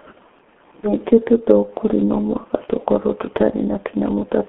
Ningĩ tũthũngũri no mũhaka tũkorũo tũtarĩ na tũnyamũ ta